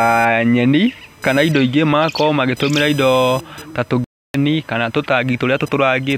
ta nyeni kana indo ingĩ, magakorwo magĩtũmĩra indo ta tũngereni, kana tũtangi tũrĩa tũtũrangitwo